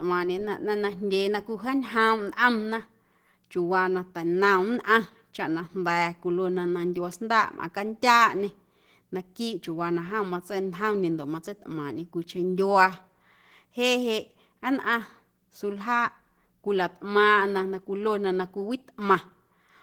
cwilatꞌmaaⁿꞌndyena ꞌnaⁿ najndyee na cwijaañjoomꞌ nꞌomna chiuuwaa na teinom nnꞌaⁿ chaꞌ na jnda̱a̱ cwiluena na ndyuaa sndaaꞌ mꞌaⁿcandyaaꞌñe naquiiꞌ chiuuwaa na jom matsa̱ꞌntjomñe ndoꞌ matseitꞌmaaⁿꞌñe cwiicheⁿ ndyuaa jeꞌ jeꞌ nnꞌaⁿ suljaaꞌ cwilatꞌmaaⁿꞌna na cwiluena na cwiwitꞌmaⁿ